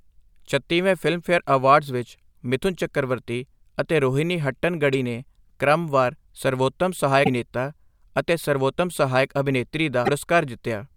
ਛੱਤੀਵੇਂ Filmfare awards ਵਿਚ ਮਿਥੁਨ ਚੱਕਰਵਰਤੀ ਅਤੇ ਰੋਹਿਨੀ ਹੱਟਨਗੜੀ ਨੇ ਕ੍ਰਮਵਾਰ ਸਰਵੋਤਮ ਸਹਾਇਕ ਅਭਿਨੇਤਾ ਅਤੇ ਸਰਵੋਤਮ ਸਹਾਇਕ ਅਭਿਨੇਤਰੀ ਦਾ ਪੁਰਸਕਾਰ ਜਿੱਤਿਆ।